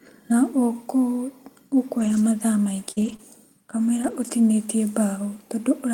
na ũkuoya mathaa maingĩ mũno kamũira ũtinĩtie mbaũ tondũ